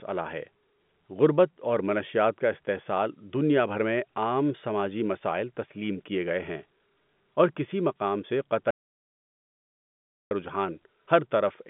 مسئلہ ہے۔ غربت اور منشیات کا استحصال دنیا بھر میں عام سماجی مسائل تسلیم کیے گئے ہیں اور کسی مقام سے قطع کا رجحان ہر طرف